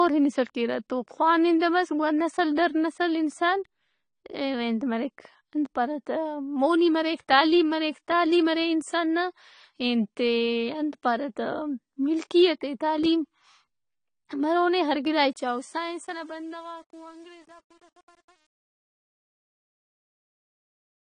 ہنِسٹ کیرہ۔ تو خوانندہ مس تو نسل در نسل انسان ئے انت مریک انت پارہ تہ مونی مریک تعلیم مریک۔ تعلیم ارے انسان نا ئے انت ئے انت پارہ تہ ملکیت اے۔ تعلیم مرونے ہر گڑا ئے چائوس۔ سائنس نا بندغاک او۔ انگریزاک او۔ داسا بر پائہہ انگریزاک امر کیرہ۔ قران پاک ئے خوانرہ۔